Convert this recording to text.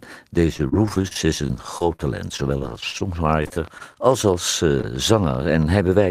deze Rufus is een groot talent, zowel als songwriter als als eh, zanger. En hij bewijst